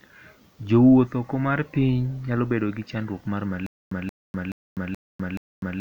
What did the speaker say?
Jowuoth oko mar piny nyalo bedo gi chandruok mar malaria